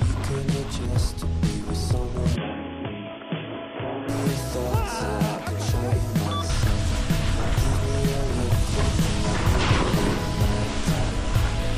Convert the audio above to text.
just